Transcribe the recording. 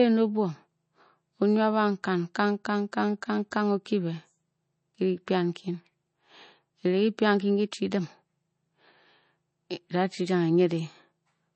oyen n-buom. o-nywa bankan kangkang kangkang kangkang kangkang kangkang o-kye bě ke dyipian nkin orenghe kyipian ki chi dini bi da chijang e-nyidě